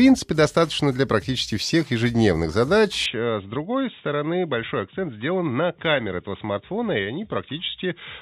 принципе, достаточно для практически всех ежедневных задач. А, с другой стороны, большой акцент сделан на камеры этого смартфона, и они практически